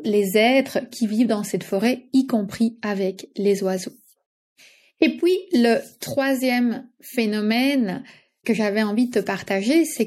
les êtres qui vivent dans cette forêt, y compris avec les oiseaux. Et puis, le troisième phénomène que j'avais envie de te partager, c'est